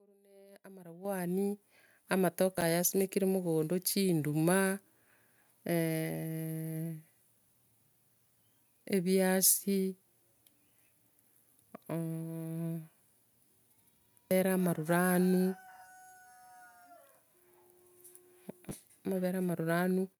Chia abakoro na amanyabwari, amatoke aya asimekire mogondo, chinduma ebiasi, amabere amaruranu m- m- amabere amaruranu.